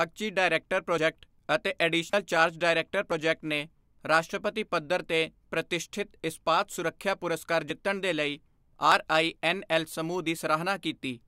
Bagchi, director project ਅਤੇ additional charge director project ਨੇ ਰਾਸ਼ਟਰੀ ਪੱਧਰ ਤੇ ਪ੍ਰਤਿਸ਼ਠਿਤ ਇਸਪਾਤ ਸੁਰੱਖਿਆ ਪੁਰਸਕਾਰ ਜਿੱਤਣ ਦੇ ਲਈ ਆਰ ਆਈ ਐੱਨ ਐੱਲ ਸਮੂਹ ਦੀ ਸਰਾਹਨਾ ਕੀਤੀ।